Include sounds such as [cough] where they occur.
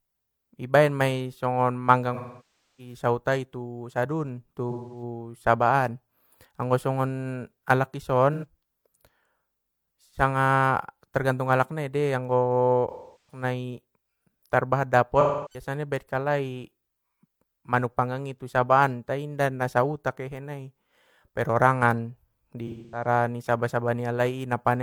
i baen ma i songon ma manggang sahuta i tu sadun tu saba an anggo songon alak i son, sanga tergantung alak nai dei [hesitation] nai tarbahat bapot biasana i baen kalai manuk panggang i tu saba an tai inda na sahuta kehena i perorangan diantara ni saba saba ni alai na panen